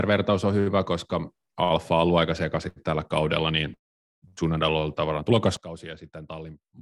Schumacher-vertaus on hyvä, koska Alfa on ollut aika sekaisin tällä kaudella, niin Tsunodalla oli tavallaan tulokaskausi ja sitten Tallin